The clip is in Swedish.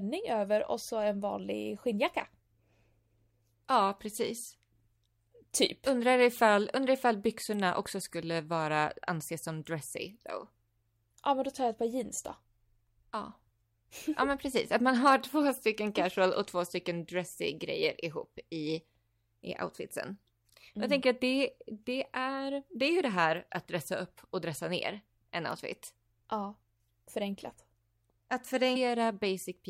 över och så en vanlig skinnjacka. Ja, precis. Typ. Undrar ifall, undrar ifall byxorna också skulle vara anses som dressy though. Ja, men då tar jag ett par jeans då. Ja. Ja, men precis. Att man har två stycken casual och två stycken dressy grejer ihop i, i outfitsen. Mm. Jag tänker att det, det, är, det är ju det här att dressa upp och dressa ner en outfit. Ja, förenklat. Att förenkla Elevera basic